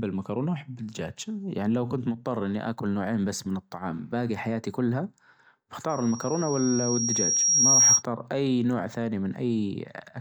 المكرونة أحب الدچاچ، يعني لو كنت مضطر إنى آكل نوعين بس من الطعام باجى حياتى كلها أختار المكرونة وال-والدچاچ، ما راح أختار أى نوع تانى من أى أكلة،